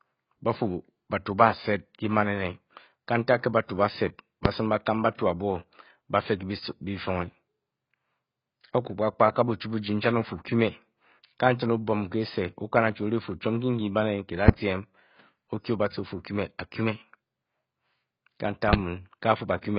ba-fu bata baa-set kyi-man ene nke kantik a batu ba-set. bwesing ba-kam batu abwo ba-fe ke kypfonge aku kpakpa a nchon o-fu kyu, a o-bwom o-i o-fu nkyi nkyi ba, kyi dat yean kyu me a-kyu kantik a a-fu okyun me,